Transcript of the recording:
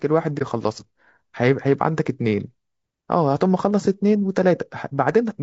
الواحد دي خلصه هيبقى هيبقى عندك اتنين اه هتقوم مخلص اتنين وتلاتة ح- بعدين